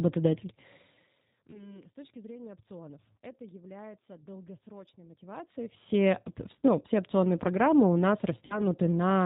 работодателей. С точки зрения опционов, это является долгосрочной мотивацией. Все, ну, все опционные программы у нас растянуты на